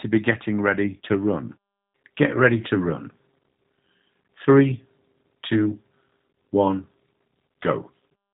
to be getting ready to run. Get ready to run. Three, two, one, go.